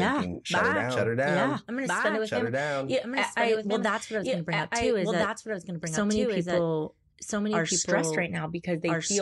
thinking, shut her down. Yeah. Bye. Shut her down. I'm going to spend it with family. Yeah. I, I, well, that's what I was going to bring up too is that so many people are stressed right now because they